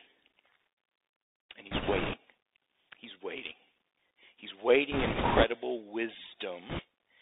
And he's waiting. He's waiting. He's waiting in incredible wisdom